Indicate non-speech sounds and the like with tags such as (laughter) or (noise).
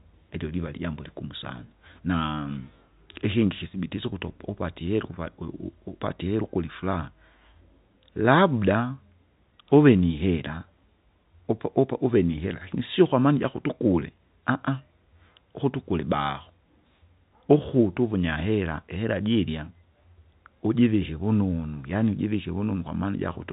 alio liva lijambo ligumu sana, naamu, ikingi kisibiti iso ukuto upatie ihera ukuva u- u- upatie ihera ikula ifuraha. Labda uve nihera, upa- upa uve nihera, lakini siom kwamana jakutu ukule, (hesitation) ukutu ukule baho, ukutu uve unyahera, ihera jirya, ujivike kununu, yaani ujivike vununu kwamaana ijakututamwe